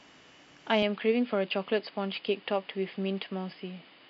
I am craving for a Chocolate Sponge Cake Topped with Mint Mousse